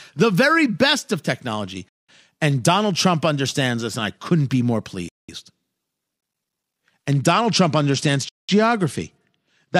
the very best of technology. And Donald Trump understands this, and I couldn't be more pleased. And Donald Trump understands geography. That Jerusalem